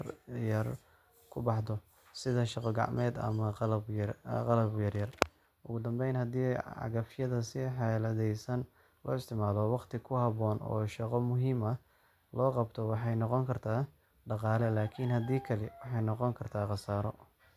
yar ku baxdo, sida shaqo gacmeed ama qalab yaryar. Ugu dambayn, haddii cagafyada si xeeladaysan loo isticmaalo, waqti ku habboon oo shaqo muhiim ah loo qabto, waxay noqon kartaa dhaqaale – laakiin haddii kale, waxay noqon kartaa khasaaro.